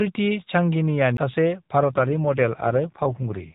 प्रीति झंगियानीआ सासे भारतारि मडेल आरो फावखुंग्रि।